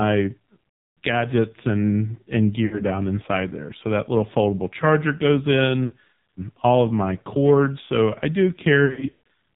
my gadgets and and gear down inside there. So that little foldable charger goes in, mm-hmm. all of my cords. So I do carry